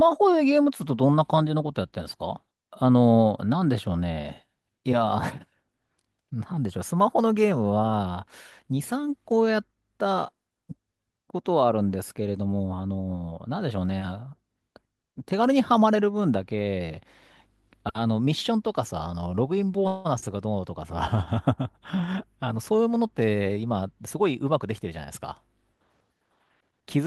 マホでゲームっつうとどんな感じのことやってるんですかあの、なんでしょうね。いや、なんでしょう。スマホのゲームは、2、3個やったことはあるんですけれども、あの、なんでしょうね。手軽にはまれる分だけ、あの、ミッションとかさ、あの、ログインボーナスがどうとかさ、あの、そういうものって今、すごいうまくできてるじゃないですか。気づ